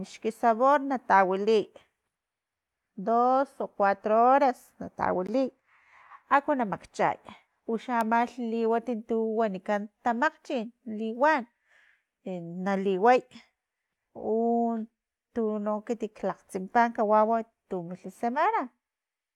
mixki saboy na tawiliy, dos o cuatro horas na tawuliy, aku na makchay uxa amalh liwat tu wanikan tamakgchin liwan na liway un tu no ekit lakgtsimpa kawau tu milha semana